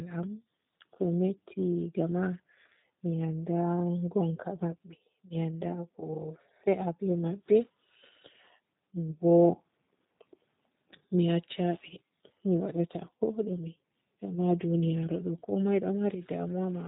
am. Ko metti gama mi annda gonka mabbe, mi annda ko fe'a be mabbe. Bo mi acca be mi waadata kooɗume himɓe maa duniyaru ɗo komay ɗo maari damuwa